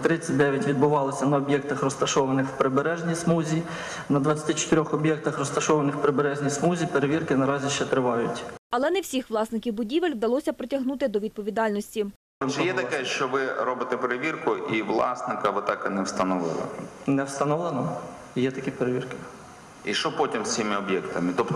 39 відбувалося на об'єктах, розташованих в прибережній смузі. На 24 об'єктах, розташованих в прибережній смузі, перевірки наразі ще тривають. Але не всіх власників будівель вдалося притягнути до відповідальності. Чи є таке, що ви робите перевірку і власника ви так і не встановили? Не встановлено. Є такі перевірки. І що потім з цими об'єктами? Тобто